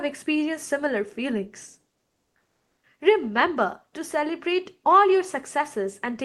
experienced similar feelings. Remember to celebrate all your successes and